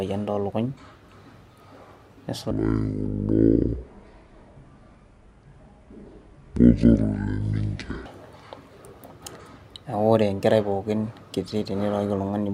irpayiani too lukuny nisulaki kulo botorok te ninche. neeku ore enkeraii pookin teneiroroki, oltungani